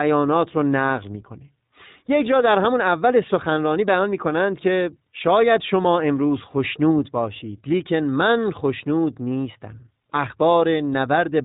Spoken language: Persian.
بیانات رو نقل میکنه یک جا در همون اول سخنرانی بیان می کنند که شاید شما امروز خوشنود باشید لیکن من خوشنود نیستم اخبار نبرد